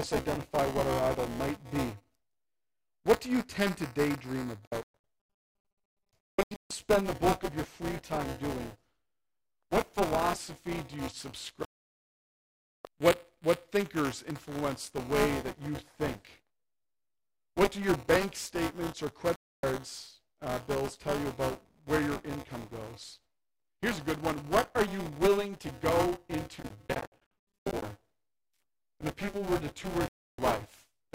us identify what our idol might be. What do you tend to daydream about? What do you spend the bulk of your free time doing? What philosophy do you subscribe What, what thinkers influence the way that you think? What do your bank statements or credit cards uh, bills tell you about where your income goes? Here's a good one. What are you willing to go into debt 4. And if people were to tour life, they